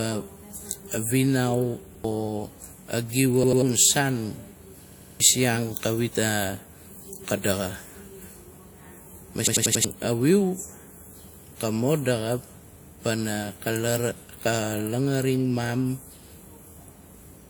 vinau o giu amu o saan, masing kavit a ka daxa. Masing a wiu o ka mo daxa pana ka langa ring maam,